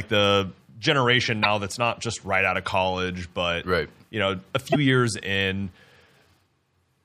the generation now that's not just right out of college, but right. you know, a few years in.